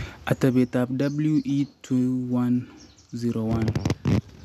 atebeetap WE2101: